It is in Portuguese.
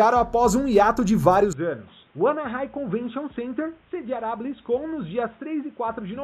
após um hiato de vários anos. O Anaheim Convention Center sediará a BlizzCon nos dias 3 e 4 de